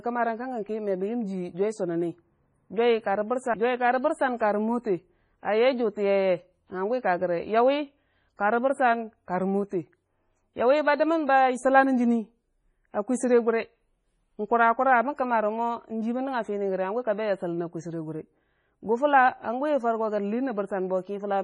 kəmmarang ka gəyən ki, me bən yəm jii jwai sunnən niyu, jwai karə bɨrsan, jwai karə bɨrsan karə mwote a yai jutəyaiye hanguwi karə ge. yauwi karə bɨrsan kar mwote, yauwi ba dəmmən ba yəsəba nən jiini, a kwisəre gure, n'kura kura mən kəm maremo jiibin nəngnga Fini rəgi, hangu ka be yabəl nən akwibəre gure, gu full hanguwi Fare go gə liin nən bɨrsan bo ki, Fulla